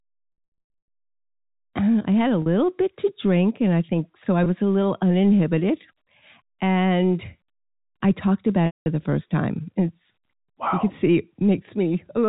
And I had a little bit to drink, and I think so I was a little uninhibited. And I talked about the first time. It's wow. you can see it makes me a